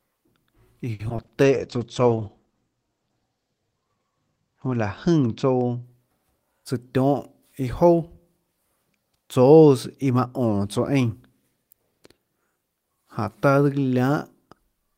iã jonã téhã tsouã tsouã jonã lahå jønè tsouã tsøã tionhâ iâ jouà tsóâs iã manã ónå tsouã eínã jánhå taã tsøã lianhâ